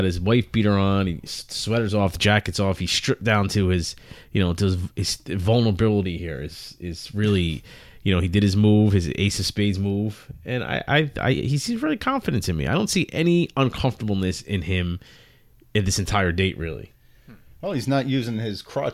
his wife beater on. He sweaters off, jackets off. He's stripped down to his, you know, to his, his vulnerability here is is really you know, he did his move, his ace of spades move, and I, I, I he seems really confident in me. I don't see any uncomfortableness in him in this entire date, really. Well, he's not using his crutch,